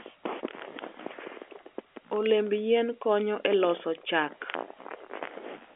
Olemb yien konyo e loso chak.